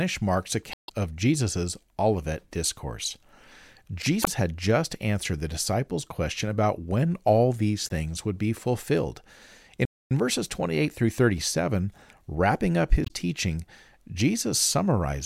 Mark's account of Jesus' Olivet discourse. Jesus had just answered the disciples' question about when all these things would be fulfilled. In verses 28 through 37, wrapping up his teaching, Jesus summarizes